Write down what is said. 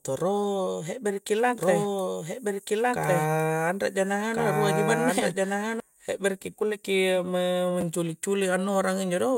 motoro hekbere ki lante ka anre ja na nganu iya rua ji bang na iya hekbereki kulle ki menculi-culik annoranga injo do